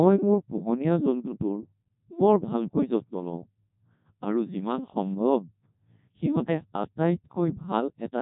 মই মোৰ পোহনীয়া জন্তুটোৰ বৰ ভালকৈ যত্ন লওঁ আৰু যিমান সম্ভৱ সিহঁতে আটাইতকৈ ভাল এটা